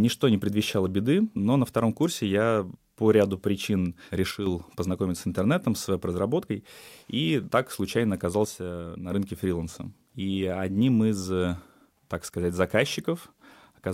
не предвещало беды, но на втором курсе я по ряду причин решил познакомиться с интернетом, с веб-разработкой, и так случайно оказался на рынке фриланса. И одним из, так сказать, заказчиков –